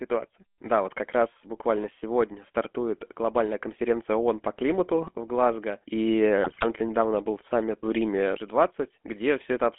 ситуацию. Да, вот как раз буквально сегодня стартует глобальная конференция ООН по климату в Глазго, и сравнительно недавно был саммит в Риме G20, где все это